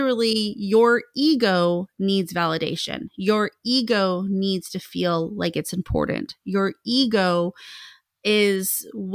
literally your ego needs validation. Your ego needs to feel like it's important. Your ego is what's